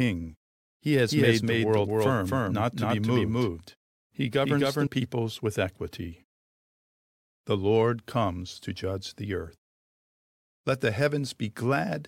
king. He has made the world firm, not to be moved. He governs the peoples with equity. The Lord comes to judge the earth. Let the heavens be glad